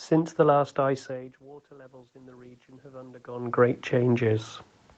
Since the last Ice Age, water levels in the region have undergone great changes.